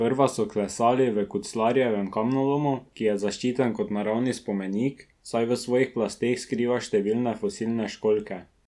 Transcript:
Sprva so klesali v Kuclarjevem kamnolomu, ki je zaščiten kot naravni spomenik, saj v svojih plasteh skriva številne fosilne školjke.